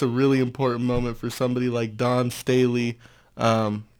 a really important moment for somebody like Dawn Staley um,